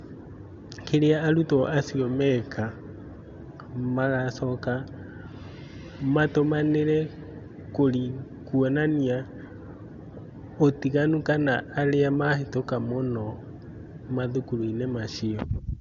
kĩrĩa arutwo acio meka, magacoka, matũmanĩre kuonania ũtiganu kana arĩa mahĩtũka mũno, mathukuru-inĩ macio.